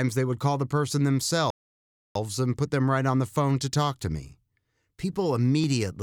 they would call the person themselves and put them right on the phone to talk to me. People immediately